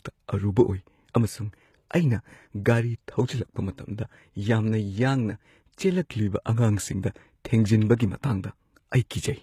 ꯑꯔꯨꯕ ꯑꯣꯏ ꯑꯃꯁꯨꯡ ꯑꯩꯅ ꯒꯥꯔꯤ ꯊꯧꯖꯤꯜꯂꯛꯄ ꯃꯇꯝꯗ ꯌꯥꯝꯅ ꯌꯥꯡꯅ ꯆꯦꯜꯂꯛꯂꯤꯕ ꯑꯉꯥꯡꯁꯤꯡꯗ ꯊꯦꯡꯖꯤꯟꯕꯒꯤ ꯃꯇꯥꯡꯗ ꯑꯩ ꯀꯤꯖꯩ꯫